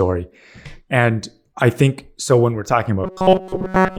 story, and I think so. When we're talking about cults, what we're talking